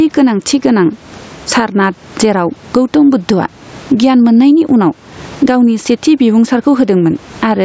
गोनांथि गोनां सारनाथ जेराव गौतम बुद्धआ गियान मोन्नायनि उनाव गावनि सेथि बिबुंसारखौ होदोंमोन आरो